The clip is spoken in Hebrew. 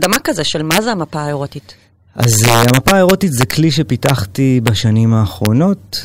הקדמה כזה של מה זה המפה האירוטית. אז uh, המפה האירוטית זה כלי שפיתחתי בשנים האחרונות.